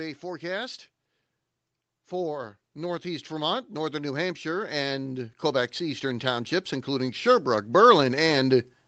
day forecast for Northeast Vermont, Northern New Hampshire, and Quebec's eastern townships, including Sherbrooke, Berlin, and